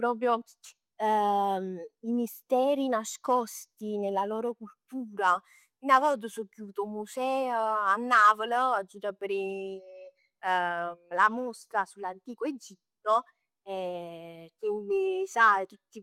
proprio i misteri nascosti nella loro cultura, ij 'na vota so jut 'o museo a Napl, so jut a verè, la mostra sull'antico Egitto, sai tutti